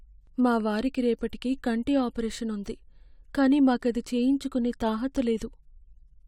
మా వారికి రేపటికి కంటి ఆపరేషను ఉంది, కానీ మాకది చేయించుకునే తాహతు లేదు.